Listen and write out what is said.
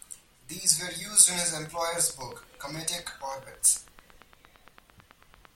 These were used in his employer's book "Cometic Orbits".